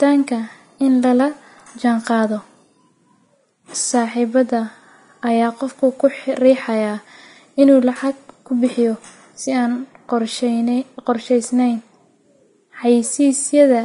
rabitaanka in lala jaanqaado saaxiibada ayaa qofka ku riixaya inuu lacag ku bixiyo si aan qorsheysnayn. Xayeysiisyada